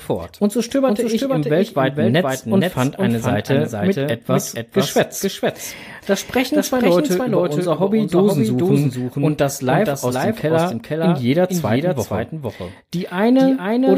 sofort. Und so stöberte ich im weltweiten Netz und fand eine Seite mit etwas Geschwätz. Da sprechen zwei Leute über unser Hobby Dosen suchen und das live aus dem Keller in jeder zweiten Woche. Die eine